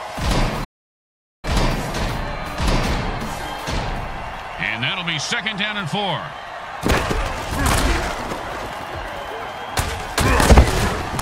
be second down and four.